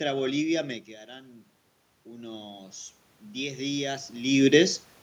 a Bolivia me quedarán unos 10 días libres